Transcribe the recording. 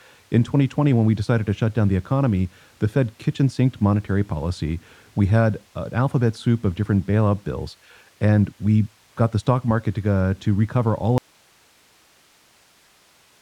In 2020, when we decided to shut down the economy, the Fed kitchen sinked monetary policy. We had uh, an alphabet soup of different bailout bills. And we got the stock market to, uh, to recover all